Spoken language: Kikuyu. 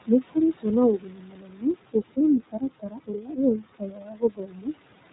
Nĩ ĩkoretwo na ũguni mũnene gũkĩra mũtaratara ũrĩa ũhũthĩkaga wa gũthoma,